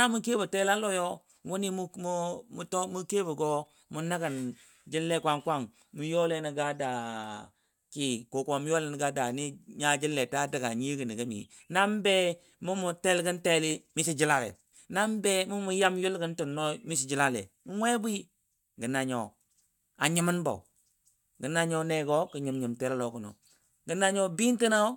le na mʊ youle nangɔ da ki ko da tootnamu bamu yam yulgən sən noi mishi jɨla len we bwi gə nanyo a nyimənbo. gənyo nego gə nyim nyim nəgə nego gə nyim tela lɔgəno ga nanyo bɨtə